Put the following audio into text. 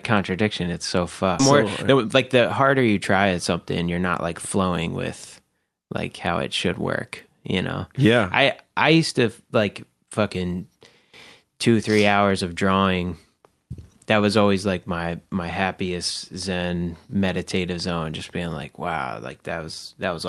contradiction. It's so fucked. more so the, like the harder you try at something, you're not like flowing with like how it should work, you know. Yeah. I I used to like fucking 2 3 hours of drawing that was always like my my happiest zen meditative zone just being like wow like that was that was